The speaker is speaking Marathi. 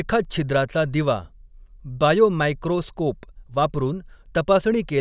रेखाच्छिद्राचा दिवा बायोमायक्रोस्कोप वापरून तपासणी